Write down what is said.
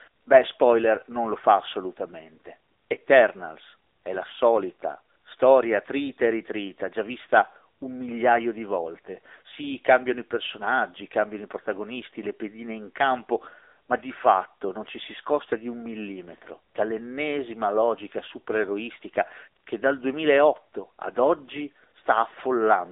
Beh, spoiler, non lo fa assolutamente. Eternals è la solita storia trita e ritrita, già vista un migliaio di volte. Sì, cambiano i personaggi, cambiano i protagonisti, le pedine in campo, ma di fatto non ci si scosta di un millimetro dall'ennesima logica supereroistica che dal 2008 ad oggi sta affollando